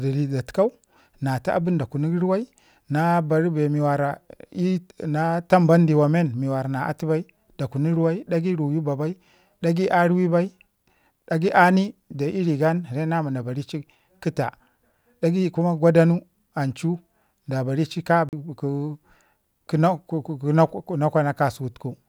təkau na ta abən da kunu ruwai, na bar bee wara na tamba ndiwa men mi wara na atu bai da kunu ruwai ɗagai ruyu ba bai, ɗagai a ruwi bai, ɗagai ani da ii ri ga nin se na mi na bari ci kə taa. Dagai guma gwadanu ancu da bari ci ka bi "kə kə nakwana" kasutuku,